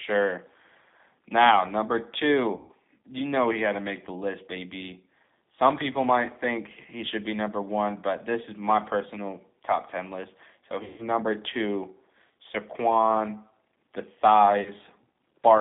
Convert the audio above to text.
sure. Now, number two, you know he had to make the list, baby. Some people might think he should be number one, but this is my personal top 10 list. So number two. Saquon, the thighs,